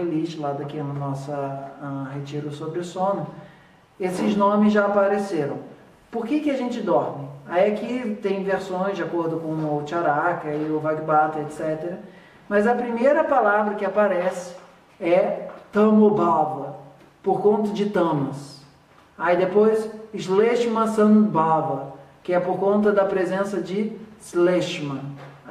playlist lá daqui no nosso uh, ah, Retiro sobre o Sono, esses nomes já apareceram. Por que, que a gente dorme? Aí aqui tem versões de acordo com o Charaka e o Vagbata, etc. Mas a primeira palavra que aparece é Tamobhava, por conta de Tamas. Aí depois Sleshma Sambhava, que é por conta da presença de Sleshma.